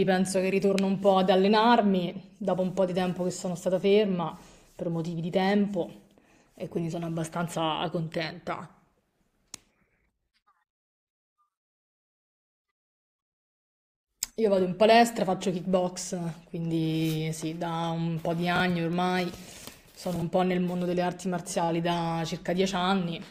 penso che ritorno un po' ad allenarmi, dopo un po' di tempo che sono stata ferma per motivi di tempo e quindi sono abbastanza contenta. Io vado in palestra, faccio kickbox, quindi sì, da un po' di anni ormai sono un po' nel mondo delle arti marziali da circa dieci anni.